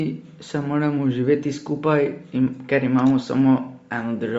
se moramo živeti skupaj, ker imamo samo eno